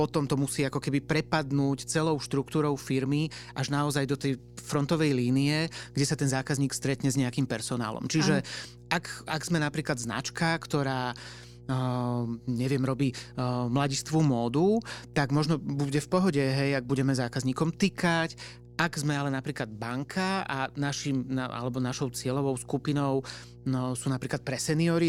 potom to musí ako keby prepadnúť celou štruktúrou firmy až naozaj do tej frontovej línie, kde sa ten zákazník stretne s nejakým personálom. Čiže ak, ak sme napríklad značka, ktorá Uh, neviem, robí uh, eh, mladistvu módu, tak možno bude v pohode, hej, ak budeme zákazníkom tykať, ak sme ale napríklad banka a našim, alebo našou cieľovou skupinou no, sú napríklad pre seniory,